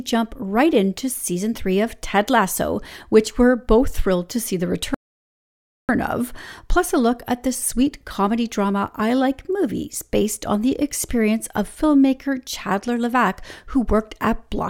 jump right into season three of Ted Lasso, which we're both thrilled to see the return of, plus a look at the sweet comedy drama I Like Movies, based on the experience of filmmaker Chandler Levack, who worked at